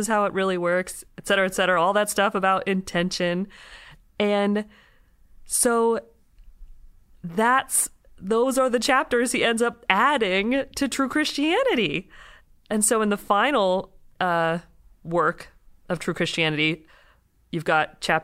is how it really works, et cetera, et cetera, all that stuff about intention. And so that's those are the chapters he ends up adding to true Christianity. And so in the final uh, work of true Christianity, you've got chapter